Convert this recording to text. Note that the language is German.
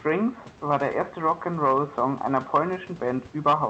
Strings" war der erste Rock-'n'-Roll-Song einer polnischen Band überhaupt.